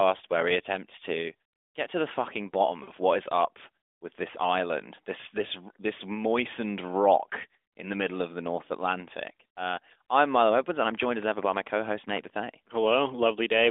where we attempt to get to the fucking bottom of what is up with this island, this this this moistened rock in the middle of the North Atlantic. Uh, I'm Milo Edwards, and I'm joined as ever by my co-host Nate Bethea. Hello, lovely day.